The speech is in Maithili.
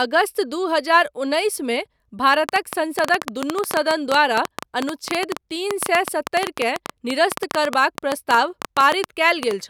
अगस्त दू हजार उन्नैसमे, भारतक संसदक दुनू सदन द्वारा, अनुच्छेद तीन सए सत्तरिकेँ निरस्त करबाक, प्रस्ताव पारित कयल गेल